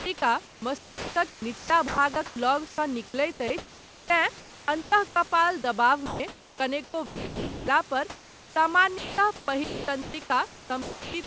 तन्त्रिका, मस्तिष्कक निचला भागक लगसँ निकलैत अछि, तेँ अन्तःकपाल दबावमे, कनेको वृद्धि भेलापर, सामान्यतः पहिल तन्त्रिका, सम्पीड़ित